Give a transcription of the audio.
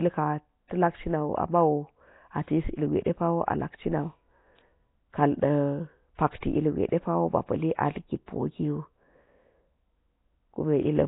ilka̱ ta̱la̱k cina̱uwu ama̱u ata̱yis ilgwai ɗepa̱wo a la̱k cina̱u kalɗa̱ pakti ilgwai ɗepa̱w ba̱ pa̱lli a gibogiw, kume illa